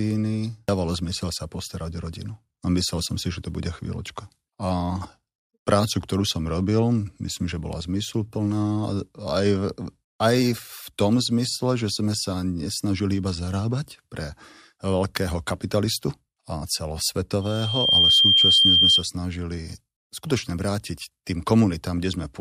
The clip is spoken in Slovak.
medicíny, dávalo zmysel sa postarať o rodinu. A myslel som si, že to bude chvíľočka a prácu, ktorú som robil, myslím, že bola zmysluplná aj, v, aj v tom zmysle, že sme sa nesnažili iba zarábať pre veľkého kapitalistu a celosvetového, ale súčasne sme sa snažili skutočne vrátiť tým komunitám, kde sme